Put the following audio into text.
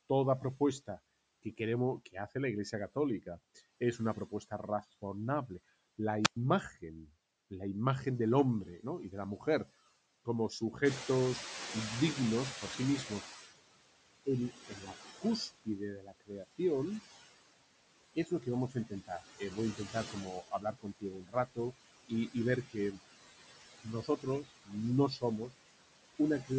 toda propuesta que queremos que hace la Iglesia Católica es una propuesta razonable. La imagen, la imagen del hombre ¿no? y de la mujer como sujetos dignos por sí mismos en, la cúspide de la creación, es lo que vamos a intentar. Eh, voy a intentar como hablar contigo un rato y, ver que nosotros no somos una